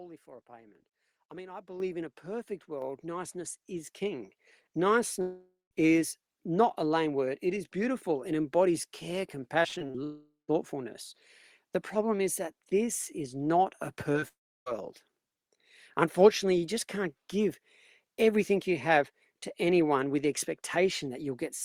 for a payment. I mean, I believe in a perfect world, niceness is king. Niceness is not a lame word, it is beautiful and embodies care, compassion, thoughtfulness. The problem is that this is not a perfect world. Unfortunately, you just can't give everything you have to anyone with the expectation that you'll get